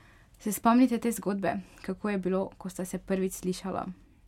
Se spomnite te zgodbe, kako je bilo, ko sta se prvič slišala?